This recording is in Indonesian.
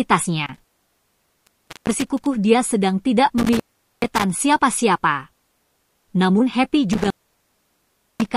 identitasnya. dia sedang tidak siapa-siapa. Namun Happy